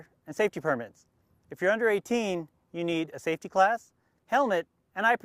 and safety permits. If you're under 18, you need a safety class, helmet, and eye